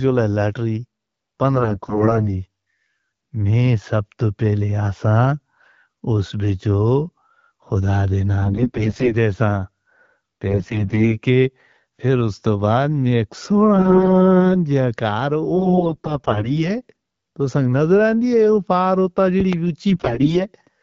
جولا لاٹری پندرا کو رانی نے سبھے پہلے آسا اوس بھیجو خُدا دینا آدھے پیسے دیتا۔ پیسے دے کے پھر اوس تو بعد میں تھوڑا زیادہ روٹا پئی ہے تو سنا دو رانی روپا روپا جی پاۓ